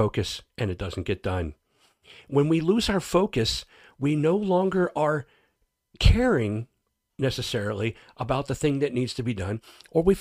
focus and it doesn't get done. When we lose our focus, we no longer are caring necessarily about the thing that needs to be done, or we